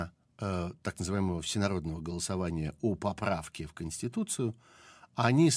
э, так называемого всенародного голосования о поправке в Конституцию они